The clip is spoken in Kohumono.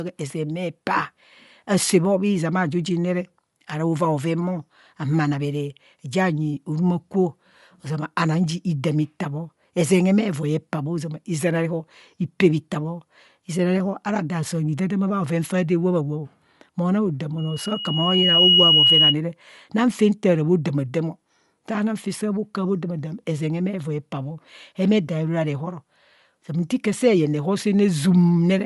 ezen bhe paa. Asaa bho bhizam aaju jin nere ara aova bhoven bho ahumo anamere ajieg anyi horuma kwo, ozama anong ji idam itaa bho ezen heme voi epaa bho, ozama izem a reho ipe ita bho. Izen aarewo ara ado asam hidadama bhaoven faa do awap awap ọ monang odan onọọ saa kan ao yina aowap bhoven ani re nang fe ntara bho damaoam ọ, saa nang fa saa bha kaha bho damadam ezen hemeevoe epaa bho, heemedaa ero ora rehoro nti ka esee yeng reho sanne zuum re